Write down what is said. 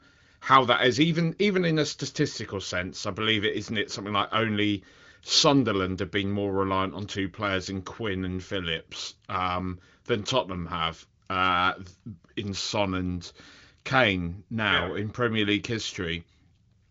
how that is, even even in a statistical sense, I believe it isn't it something like only Sunderland have been more reliant on two players in Quinn and Phillips um, than Tottenham have uh, in Son and Kane now yeah. in Premier League history,